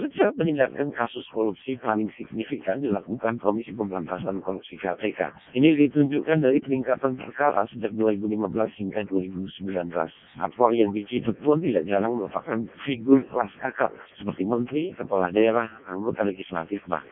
kinerja penindakan kasus korupsi paling signifikan dilakukan Komisi Pemberantasan Korupsi KPK. Ini ditunjukkan dari peningkatan perkara sejak 2015 hingga 2019. Aktor yang diciduk pun tidak jarang merupakan figur kelas kakap, seperti menteri, kepala daerah, anggota legislatif, bahkan